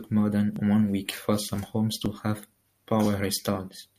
more than one week for some homes to have power restored.